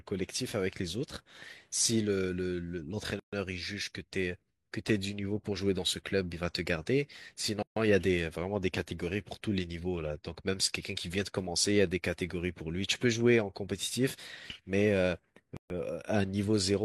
collectif avec les autres. Si le, le- le- l'entraîneur il juge que t'es que t'es du niveau pour jouer dans ce club, il va te garder. Sinon, il y a des vraiment des catégories pour tous les niveaux là. Donc même si quelqu'un qui vient de commencer, il y a des catégories pour lui. Tu peux jouer en compétitif, mais euh, euh, à un niveau zéro.